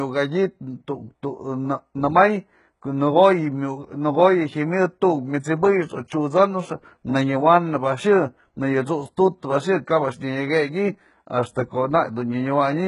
nyamukatyë tu'u namäy në ko'o yë jyamyëd tu'uk myat'sipyë o t'siusanëxë nënyawanëp a'ax yë, nëdyasut tu'utëpax yë, kap a'ax nyanëkëky a'axta ko'o nak nyanëwany.